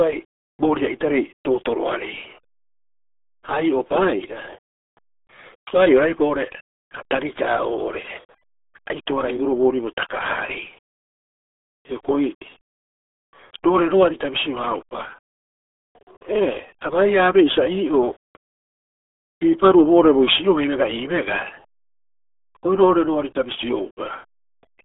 bai booriha itarei tootooroarei. Ha ai'o'upa aira pita o ai'o- haraiiupa oo'ore atari ka'a oo'ore e a ito- haraiboroo boorii bo taka'aarei. Hioko'i roo'ore roari ta bisio- haaupa, ee abaiia abe'isa ii'oo ii paruo boo'ore boisi'obei bega ii begaa? Hioko'i roo ore roari ta bisioupa,